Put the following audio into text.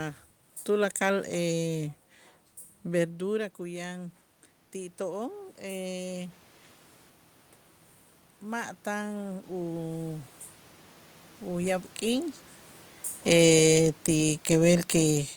tulakal verdura kuyaan ti to'on ma' tan u- uyaab' k'in ti kib'el ki-